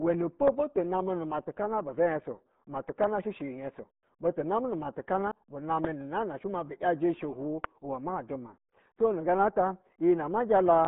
uwɛnɛpo butu namɛ nu matikana bu za nyɛsɛ-o. matikana shɛshɛ yi yɛsɛ-o. Butu namɛ nu matikana bu namɛ ni yi nɛɛnɛ shɛ ma bu yajɛ eshe hwoo uwɛ mga duma. So nugata iyi nɛ ma jala